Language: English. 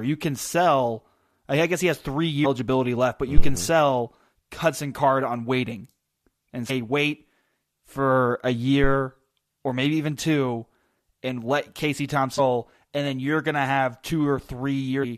you can sell i guess he has three years eligibility left but you mm-hmm. can sell hudson card on waiting and hey wait for a year or maybe even two and let casey thompson control and then you're going to have two or three years